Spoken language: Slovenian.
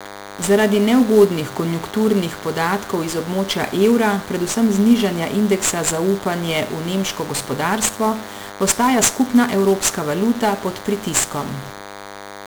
Zaradi neugodnih konjunkturnih podatkov iz območja evra, predvsem znižanja indeksa zaupanje v nemško gospodarstvo, ostaja skupna evropska valuta pod pritiskom.